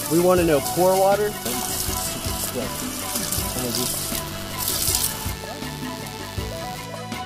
We want to know pour water.